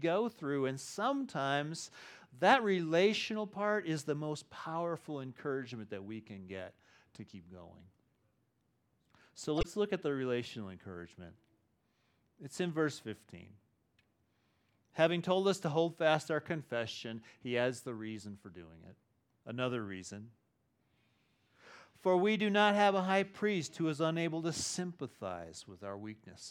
go through. And sometimes that relational part is the most powerful encouragement that we can get to keep going. So let's look at the relational encouragement. It's in verse 15. Having told us to hold fast our confession, he adds the reason for doing it. Another reason. For we do not have a high priest who is unable to sympathize with our weaknesses